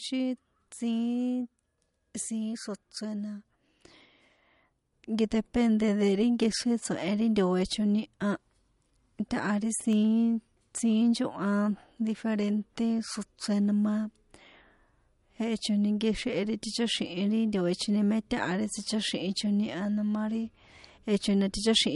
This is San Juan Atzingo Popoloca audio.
ixi siín siín xrochren na nke depende de ri tso̱hen ri ntoe̱choni a táha ri siín siín nchóhan diferente xrochren noma echoni nkehe tiháxi̱hin ri ntoe̱choni no ma ri echoni ticháxi̱hin a na ma ri echoni na ticháxi̱choni